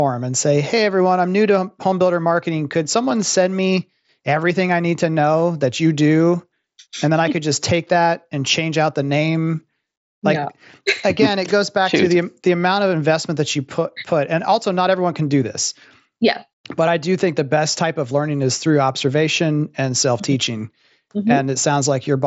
forum and say, Hey, everyone, I'm new to home builder marketing. Could someone send me everything I need to know that you do? And then I could just take that and change out the name. Like again, it goes back to the the amount of investment that you put put, and also not everyone can do this. Yeah, but I do think the best type of learning is through observation and self teaching. Mm-hmm. And it sounds like your